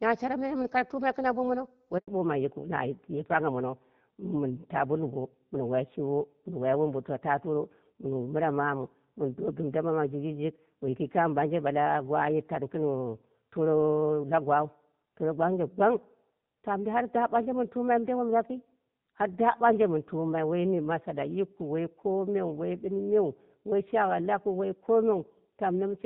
Na sharap nene mɨn koro tumai gɨn ambo mono, woi ɓmoi yikɨu, naye pangha mono, mɨn ta bo dumbo mɨn wai shurwo mɨn wai wombo tuna tama toro mɨn mɨra mamu, mɨn dogɨn daɓa mamu jiji, jiji, jijik woi kin kamo mɨ ɓanje ɓala gwa a tani gɨn toro la gwau, toro ɓanje gwang ta mɨnde da har ɓanje mɨn tumai mɨndei wom laki, har da ɓanje mɨn tumai woi masala yikɨu woi komiu, woi minimiu woi shagha lakiu woi komiu tamno mɨ she